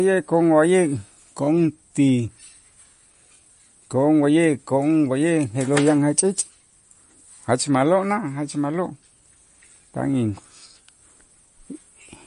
wa'ye' ko'on wa'ye' ko'on ti ko'on wa'ye' ko'on wa'ye' je'lo' yan a' ch'iich' jach ma'lo' na' jach ma'lo' tan in-